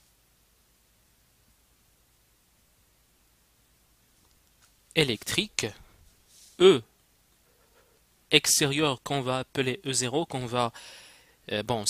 électrique, E extérieur qu'on va appeler E0, qu'on va... Euh, bon,